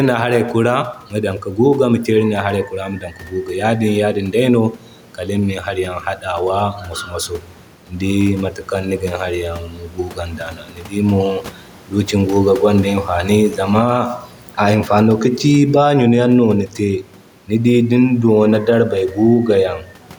nan haray kura ni dan ki guuga ni te ni ne haray kura ni dan ki guuga, yadin yadin day no kal nimin hari yaŋ hadawa maso maso. Ni dii matakan nigin hari yaŋ guuga da nwa. Ni dii mo duken guuga gwanda imfani zama a imfani kaci ba ɲunayaŋ no nite ni dii din dooni darbay guuga yaŋo